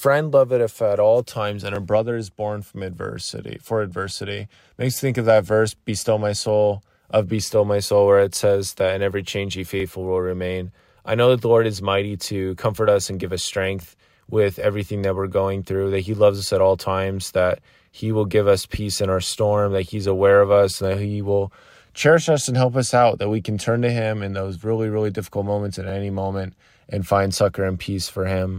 friend loveth at all times, and a brother is born from adversity for adversity. Makes think of that verse, Be still my soul, of Be still my soul, where it says that in every change ye faithful will remain. I know that the Lord is mighty to comfort us and give us strength with everything that we're going through, that He loves us at all times, that He will give us peace in our storm, that He's aware of us, that He will cherish us and help us out, that we can turn to Him in those really, really difficult moments at any moment and find succor and peace for Him